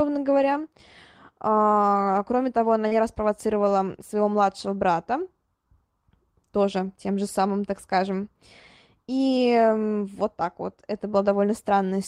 говоря. А, кроме того, она не раз провоцировала своего младшего брата, тоже тем же самым, так скажем. И вот так вот. Это была довольно странная